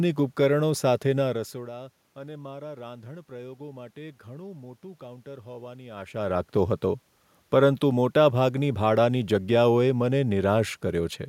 ઉપકરણો સાથેના રસોડા અને મારા રાંધણ પ્રયોગો માટે ઘણું મોટું કાઉન્ટર હોવાની આશા રાખતો હતો, પરંતુ મોટાભાગની ભાડાની જગ્યાઓએ મને નિરાશ કર્યો છે.